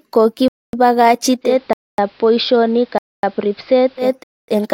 ko kipakachi teset ab poishonik ab ripset eng'